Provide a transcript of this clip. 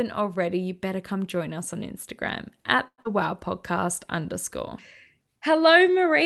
already, you better come join us on Instagram at Wow Podcast underscore. Hello, Maria,